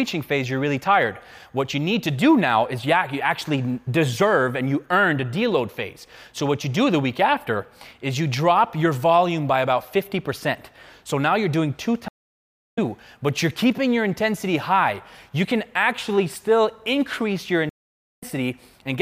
phase, you're really tired. What you need to do now is yeah, you actually deserve and you earned a deload phase. So what you do the week after is you drop your volume by about 50%. So now you're doing two times two, but you're keeping your intensity high. You can actually still increase your intensity and